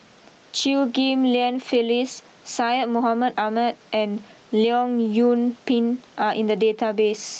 Chew Ghim Lian Phyllis Syed Mohamed Ahmed and Leong Yoon Pin are in the database